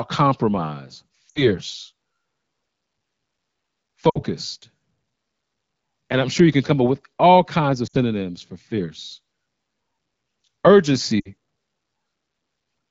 compromise, fierce focused. And I'm sure you can come up with all kinds of synonyms for fierce. Urgency